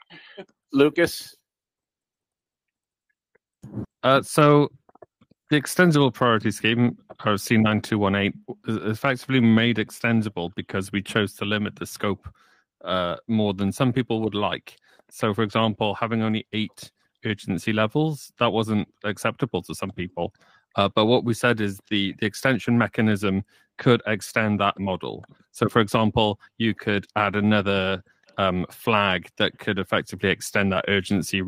Lucas? Uh, so the extensible priority scheme, or uh, C9218, is effectively made extensible because we chose to limit the scope uh, more than some people would like. So, for example, having only eight urgency levels, that wasn't acceptable to some people. Uh, but what we said is the, the extension mechanism could extend that model. So, for example, you could add another um, flag that could effectively extend that urgency